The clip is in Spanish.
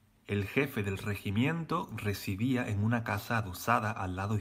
El Jefe del Regimiento residía en una casa adosada al lado